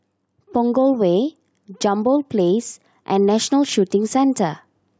Punggol Way Jambol Place and National Shooting Centre